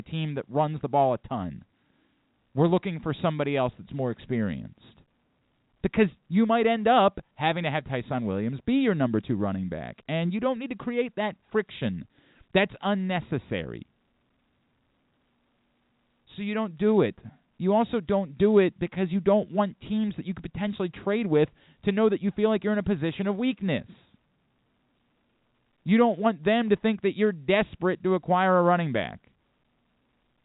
team that runs the ball a ton. We're looking for somebody else that's more experienced. Because you might end up having to have Ty'Son Williams be your number two running back. And you don't need to create that friction. That's unnecessary so you don't do it. You also don't do it because you don't want teams that you could potentially trade with to know that you feel like you're in a position of weakness. You don't want them to think that you're desperate to acquire a running back